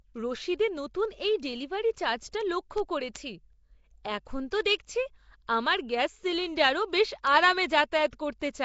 রসিদে নতুন এই ডেলিভারি চার্জটা লক্ষ করেছি। এখন তো দেখছি আমার গ্যাস সিলিণ্ডারও বেশ আরামে যাতায়াত করতে